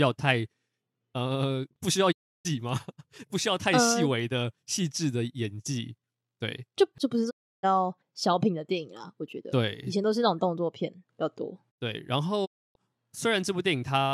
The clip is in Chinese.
要太呃不需要技吗？不需要太细微的细致的演技。对，就就不是这较小品的电影啦，我觉得。对，以前都是那种动作片比较多。对，然后虽然这部电影它